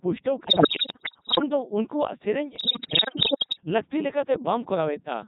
ᱯᱩᱥᱴᱟᱹᱜ ᱠᱟᱱᱟ ᱡᱮ ᱟᱢ ᱫᱚ ᱩᱱᱠᱩᱣᱟᱜ ᱥᱮᱨᱮᱧ, ᱮᱱᱮᱪ ᱥᱮᱸᱲᱟ ᱫᱚ ᱞᱟᱹᱠᱛᱤ ᱞᱮᱠᱟᱛᱮ ᱵᱟᱢ ᱠᱚᱨᱟᱣᱮᱫᱼᱟ ᱾